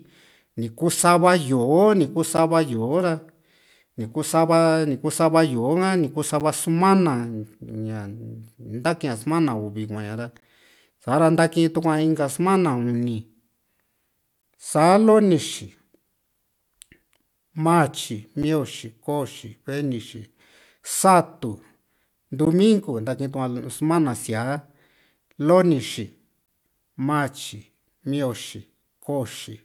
ni kusava yó´o ni kusava yó´o ra ni kusava nikusava yó´oa ha ni ku sava sumana ña ntakia sumana uvi kuaña ra sa´ra ntakitua sumana uni sa lonixi, matyi, mioxi, koxi, venixi, satu ndumingu natikitua sumana siaa lonixi matyi mioxi koxi